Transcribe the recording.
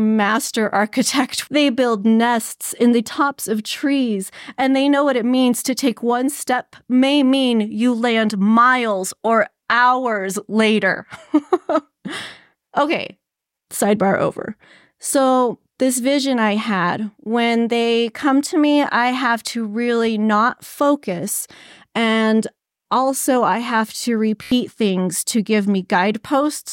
master architect. They build nests in the tops of trees, and they know what it means to take one step may mean you land miles or hours later. okay, sidebar over. So, this vision I had, when they come to me, I have to really not focus. And also, I have to repeat things to give me guideposts